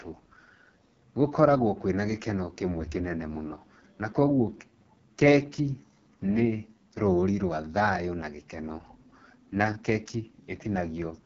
gũkoragwo kwĩna gĩkeno kĩmwe kĩnene mũno, na kwoguo keki nĩ rũri rwa thayũ na gĩkeno na keki ĩtinagio